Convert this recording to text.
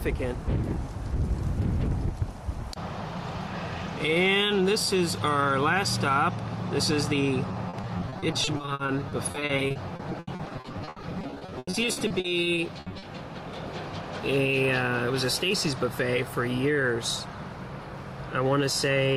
significant. And this is our last stop. This is the Ichiban Buffet. This used to be a uh, it was a Stacy's Buffet for years. I want to say